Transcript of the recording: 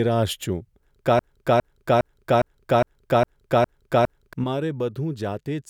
નિરાશ છું કારણ મારે બધું જાતે જ